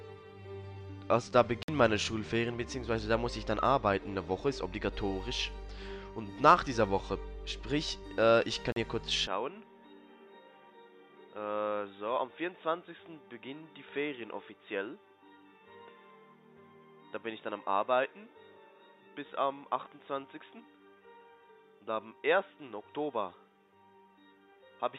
Also da beginnen meine Schulferien, beziehungsweise da muss ich dann arbeiten. Eine Woche ist obligatorisch. Und nach dieser Woche, sprich, äh, ich kann hier kurz schauen. Äh, so, am 24. beginnen die Ferien offiziell. Da bin ich dann am Arbeiten. Bis am 28. Und am 1. Oktober habe ich